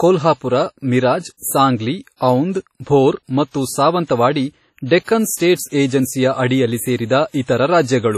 ಕೊಲ್ಹಾಪುರ, ಮಿರಾಜ್, ಸಾಂಗ್ಲಿ, ಔಂದ್, ಭೋರ್ ಮತ್ತು ಸಾವಂತವಾಡಿ ಡೆಕ್ಕನ್ ಸ್ಟೇಟ್ಸ್ ಏಜೆನ್ಸಿಯ ಅಡಿಯಲ್ಲಿ ಸೇರಿದ ಇತರ ರಾಜ್ಯಗಳು.